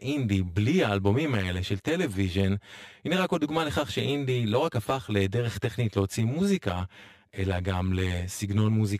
האינדי בלי האלבומים האלה של טלוויז'ן, הנה רק עוד דוגמה לכך שאינדי לא רק הפך לדרך טכנית להוציא מוזיקה, אלא גם לסגנון